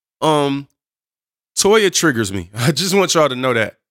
Um, Toya triggers me. I just want y'all to know that.